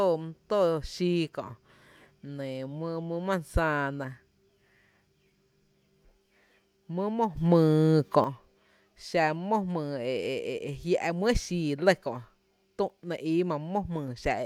tóó, mý tóó xíí kö’, nɇɇ mý manzana, mý mó’ jmyy kö’, xa mý mo’ jmyy e e jia’ mý e xii lɇ kö’, tü, ‘ni ii má’ mý mo’ jmyy xa